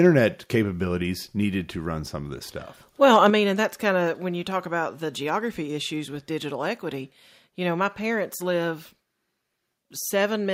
internet capabilities needed to run some of this stuff. Well, I mean, and that's kind of when you talk about the geography issues with digital equity. You know, my parents live seven